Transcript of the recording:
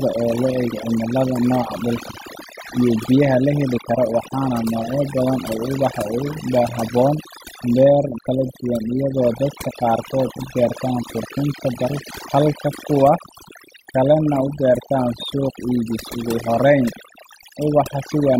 cimilada ku habboon iyo daryeel joogto ah oo la siiyo, iyadoo ay muhiim tahay in la fahmo nooca dhulka, heerkulka, iftiinka qorraxda, iyo helitaanka biyaha, si loo doorto ubaxa ugu habboon deegaankaas. Ubaxa ku fiican in laga beero aagagga kuleylka dhexdhexaadka ah waxaa ka mid ah ubaxa oo aad u qurux badan marka uu ubaxayo, sidoo kale ubaxa waa doorasho